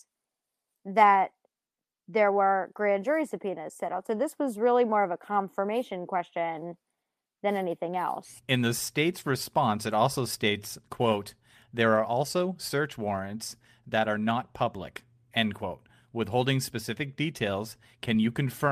that there were grand jury subpoenas set out. So this was really more of a confirmation question than anything else. In the state's response, it also states, quote, there are also search warrants that are not public, end quote withholding specific details, can you confirm